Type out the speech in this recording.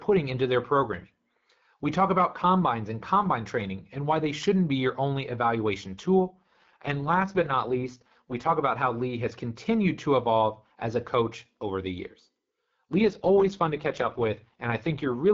putting into their programming. We talk about combines and combine training and why they shouldn't be your only evaluation tool. And last but not least, we talk about how Lee has continued to evolve as a coach over the years. Lee is always fun to catch up with, and I think you're really